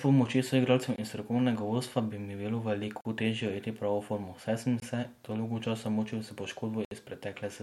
pomoči soigralcev in strokovnega vodstva bi mi bilo veliko težje ujeti pravo formo, saj sem se dolgo časa mučil s poškodbo iz pretekle